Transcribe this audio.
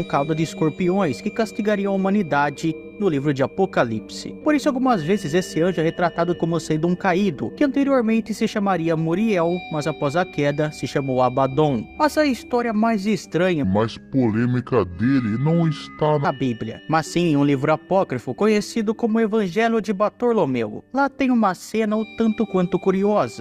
cauda de escorpiões que castigaria a humanidade no livro de Apocalipse. Por isso, algumas vezes esse anjo é retratado como sendo um caído, que anteriormente se chamaria Muriel, mas após a queda se chamou Abaddon. Mas a história mais estranha e mais polêmica dele não está na Bíblia, mas sim em um livro apócrifo conhecido como Evangelho de Bartolomeu. Lá tem uma cena o um tanto quanto curiosa,